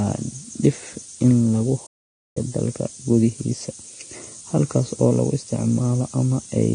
dhif in lagu dalka gudihiisa halkaas oo lagu isticmaalo ama ay yar tahay inay